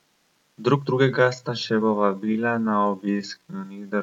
Drug drugega sta še povabila na obisk njunih